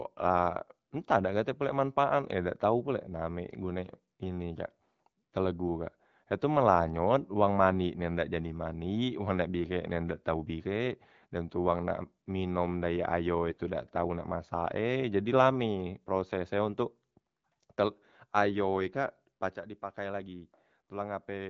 la entah dak katek pulek manpaatnye dak tau pulek namek gunek ini kak telegu kak. Ye tu men la anyot wong manik nan dak jadi mandik, wong bihek nan dak tau bihek, dem tu wong nak minom dayi ayo itu dak tau nak masak e, jadi lame proses e ontok tel ayo e kak pacak dipakai lagi. Tu la ngape